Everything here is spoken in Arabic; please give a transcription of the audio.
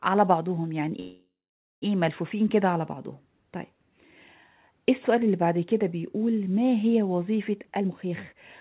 على بعضهم يعني إيه ملفوفين كده على بعضهم طيب إيه السؤال اللي بعد كده بيقول ما هي وظيفة المخيخ